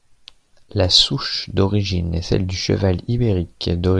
La souche d'origine est celle du cheval ibérique d'origine